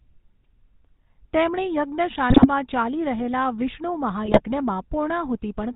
તેમણે યજ્ઞશાળામાં ચાલી રહેલા વિષ્ણુ મહાયજ્ઞમાં પૂર્ણાહુતિ પણ